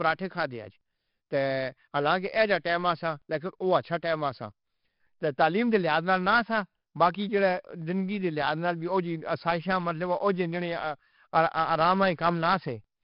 پراٹھے کھادے ہن۔ حالانکہ ایسا ٹائم ہا پر او چنگا ٹائم ہا۔ تاں تعلیم دے لحاظ نہ ہا باقی زندگی دے لحاظ نہ وی اَج جی سوچو مرزی اَج جے وی ہو آرام سے کم نہ ہو۔